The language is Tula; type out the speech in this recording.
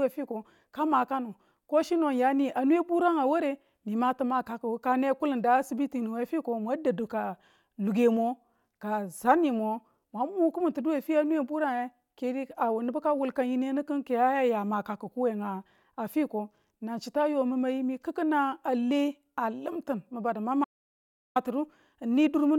we fiko kamanang tinu we fiko ka makanu kasi no ng ya ni a nwe burang a ware ni matu makakiku ka ane kuli da asibiti we fiko mwa dadu ka luke mo ka sani mo mwa mu kimitinu we finu a mwen burange ke nibu ka wul kan yineng kin ke ya makakiku we ng fiko nan chitu ma yi mi ko kiki nanang a le a lim tin mu badu ma madu matidu mi ni dur min